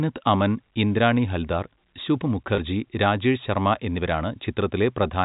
സീനത്ത് അമൻ, ഇന്ദ്രാണി ഹൽദാർ, ശുഭ് മുഖർജി, രാജേഷ് ശർമ്മ എന്നിവരാണ് ചിത്രത്തിലെ പ്രധാന